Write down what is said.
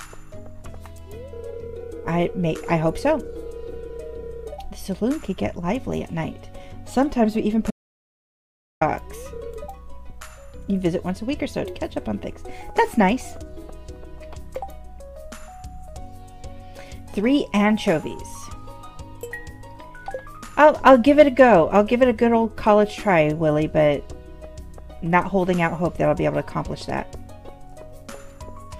I may I hope so. The saloon could get lively at night. Sometimes we even put jukebox. You visit once a week or so to catch up on things. That's nice. Three anchovies. I'll I'll give it a go. I'll give it a good old college try, Willy, but not holding out hope that I'll be able to accomplish that.